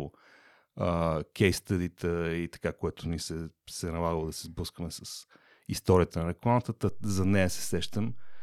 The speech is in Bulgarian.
кейстъдита и така, което ни се, се е налагало да се сблъскаме с историята на рекламата, за нея се сещам.